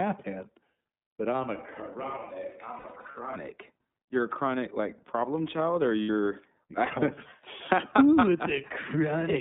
happen, but I'm a chronic. I'm a chronic. You're a chronic like problem child, or you're. Ooh, it's a chronic